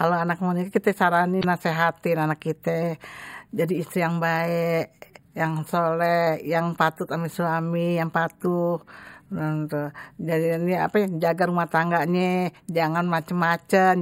kalua anak mau nikah kite saranin nasehatin anak kite, jadi istri yang baek, yang soleh yang patuh ama suami yang patuh jaga rumah tangganye jangan macem macem